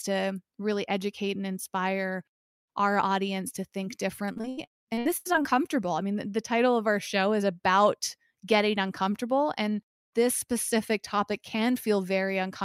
to really educate and inspire our audience to think differently and this is uncomfortable. I mean, the, the title of our show is about getting uncomfortable. And this specific topic can feel very